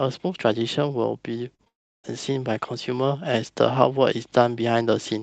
a smooth transition will be unseen by consumer as the hard work is done behind the scenes